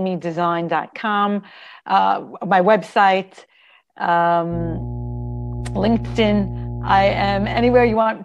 naomimamiyedesign.com, uh, my website, um, LinkedIn. I am anywhere you want